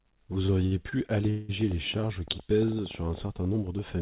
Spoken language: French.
Vous auriez pu alléger les charges qui pèsent sur un certain nombre de familles.